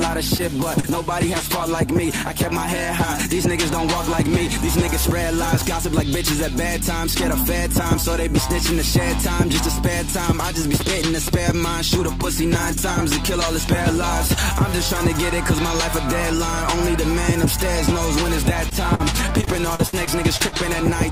lot of shit, but nobody has fought like me. I kept my head high, these niggas don't walk like me. These niggas spread lies, gossip like bitches at bad times, scared of fair time, so they be snitching the share time, just a spare time. I just be spitting the spare mind, shoot a pussy nine times and kill all the spare lives. I'm just trying to get it, cause my life a deadline. Only the man upstairs knows when it's that time. Peeping all the snakes, niggas creeping at night